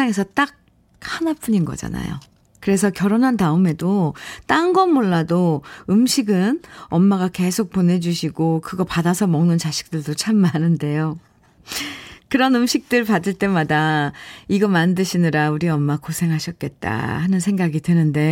세상에서 딱 하나뿐인 거잖아요. 그래서 결혼한 다음에도 딴 건 몰라도 음식은 엄마가 계속 보내주시고 그거 받아서 먹는 자식들도 참 많은데요. 그런 음식들 받을 때마다 이거 만드시느라 우리 엄마 고생하셨겠다 하는 생각이 드는데